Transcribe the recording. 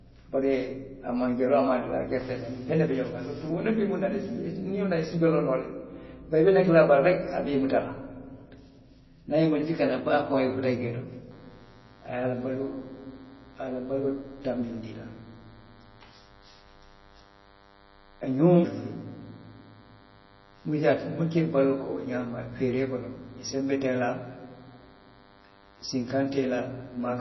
Bari a maŋ jaloo, a maŋ a dadaa kenseŋ ke, aniŋ feŋ ne be ňoŋ kaŋ. kaatu tunbu ndiŋ tunbundiŋ naa niŋ wo naata, i si joloŋ noo le, bari i be naki a bala reki, a be i muta la. Niŋ a ye i muta i te kana la fo afaŋo ye futa jee to. a ye baluu. a ye a la baaluo tanbindi i la. A ňoŋo bi jee le minnu ka i la baluo ke wo ňaama., feeree kono, senbe te i la, siŋ kala te i la, maakaŋ